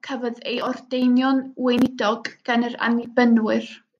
cafodd ei ordeinio'n weinidog gan yr Annibynwyr.